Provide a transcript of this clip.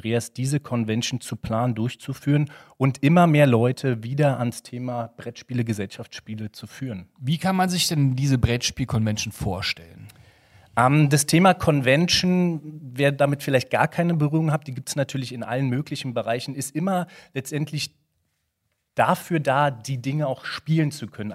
Andreas, diese Convention zu planen, durchzuführen und immer mehr Leute wieder ans Thema Brettspiele, Gesellschaftsspiele zu führen. Wie kann man sich denn diese Brettspiel-Convention vorstellen? Ähm, das Thema Convention, wer damit vielleicht gar keine Berührung hat, die gibt es natürlich in allen möglichen Bereichen, ist immer letztendlich dafür da, die Dinge auch spielen zu können,